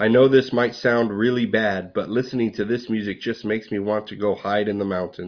I know this might sound really bad, but listening to this music just makes me want to go hide in the mountains.